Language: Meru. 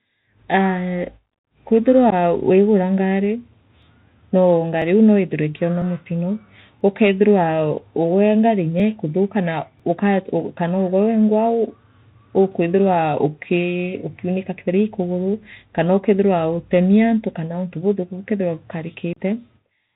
aa kwithirwa wiigara nou ngari ngariu ou noithire ikiona mutiro uukethirwa u ugwe ngari inyoe kuthuka na ukathithe kana ugwe wengwa u ukwithirwa ukii ukiiunika keethira ii kuguru kana ukeethirwa utemi antu kara untu buuthuku buukethirwa bukarikithe